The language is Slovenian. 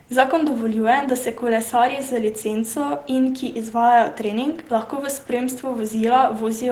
Zakon dovoljuje, da se kolesarji z licenco in ki izvajajo trening, lahko v spremstvu vozila vozijo